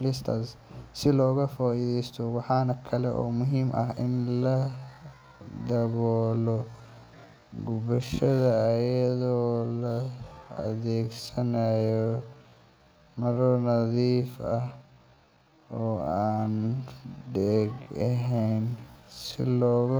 blisters si looga fogaado infekshan. Waxa kale oo muhiim ah in la daboolo gubashada iyadoo la adeegsanayo maro nadiif ah oo aan dheg lahayn si looga